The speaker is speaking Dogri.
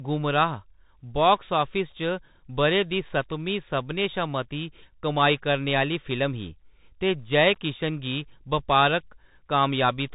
गुमराह्‌‌ बाक्स ऑफिस च बʼरे दी सतमीं सभनें शा मती कमाई करने आह्‌‌‌ली फिल्म ही, ते जय किशन गी बपारक कामयाबी